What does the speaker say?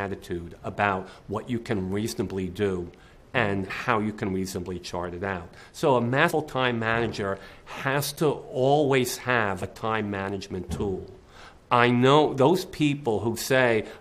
attitude about what you can reasonably do and how you can reasonably chart it out. So a masterful time manager has to always have a time management tool. I know those people who say,